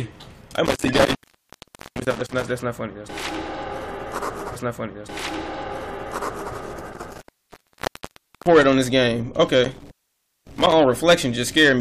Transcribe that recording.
I That's not funny. That's not... on this game. Okay. own reflection just scared